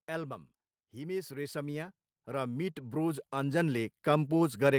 album Himesh Reshammiya र Meet Bros अञ्जनले compose